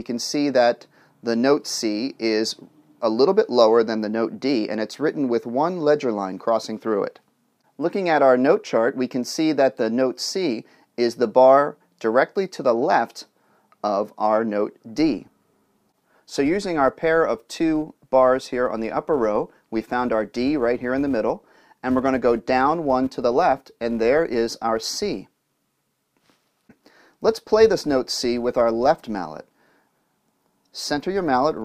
can see that the note C is a little bit lower than the note D, and it's written with one ledger line crossing through it. Looking at our note chart, we can see that the note C is the bar directly to the left of our note D. So using our pair of two bars here on the upper row, we found our D right here in the middle, and we're going to go down one to the left, and there is our C. Let's play this note C with our left mallet. Center your mallet